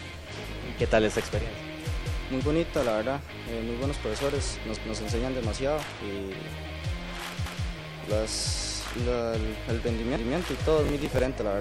qué tal esta experiencia? Muy bonita, la verdad. Eh, muy buenos profesores, nos enseñan demasiado y el rendimiento y todo es muy diferente, la